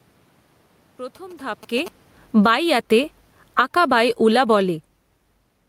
প্রথম ধাপকে বাইআতে আকাবায়ে ঊলা বলে।